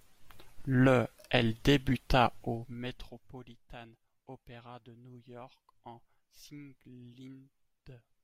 Le elle débuta au Metropolitan Opera de New York en Sieglinde.